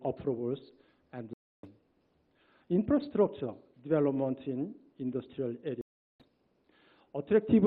approvals and Infrastructure development in industrial areas, attractive